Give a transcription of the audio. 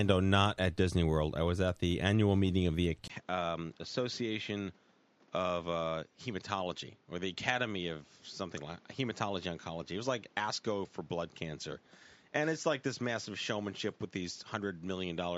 not at Disney World. I was at the annual meeting of the um, Association of uh, Hematology or the Academy of something like Hematology Oncology. It was like ASCO for blood cancer, and it's like this massive showmanship with these hundred million dollar